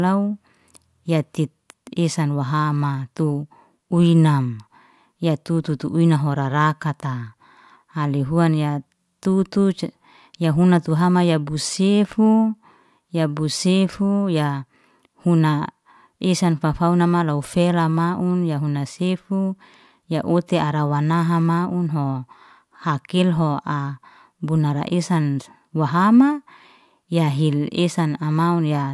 law ya esan wahamato ui nam, ya tu tutu ui nahora ra katara. Hali huan ya tutuj ya huna tu hama ya bus sefu, ya bus sefu ya huna esan fau- fau na malaw fela maun, ya hunasefu ya uti ara wanaha maun'ho hakelho bunara esan wahama ya hil esan amaun ya